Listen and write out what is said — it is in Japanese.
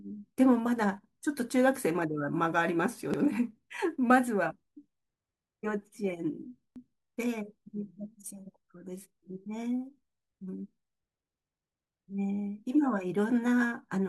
でもまだ、ちょっと中学生までは間がありますよね。まずは、幼稚園で、そうですね。うんね、今はいろんな、あ